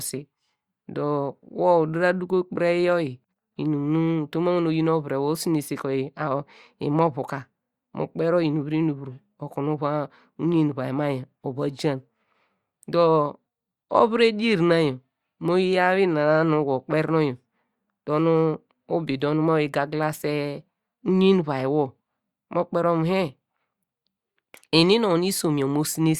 dor wor uda ta duko kperi yor yi inum utum okunu oyi nu ovure wor usinse ke oyi imo vu ka, mu kperi oyi inum vuru inum vuru okunu uyen uvai mai ova jan dor ovute dur na yar mọ yi yaw nana nu wor ukperi nonw yor dor nu ubi dor mọ yi gaglase uyen uvai wor mọ kperi wor mu hehn lnu num nu isom yor mọ sinese